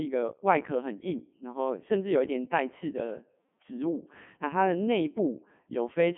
一个外壳很硬，然后甚至有一点带刺的植物，那它的内部有非